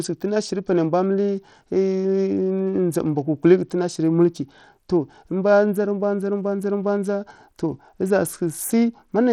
ghǝtǝn na shirǝ panai mbwa mǝlǝ ndza mbwa kukulǝ. ghǝtǝn na shirǝ mulki to mbwa ndza rǝ mbwa ndza, rǝ mbwa ndza to rǝ za sǝghǝ sǝ, má